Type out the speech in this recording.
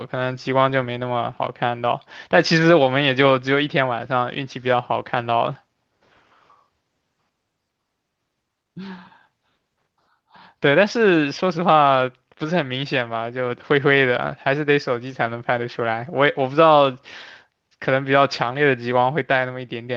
可能极光就没那么好看到。但其实我们也就只有一天晚上运气比较好看到了。对，但是说实话不是很明显吧，就灰灰的，还是得手机才能拍得出来。我也我不知道，可能比较强烈的极光会带那么一点点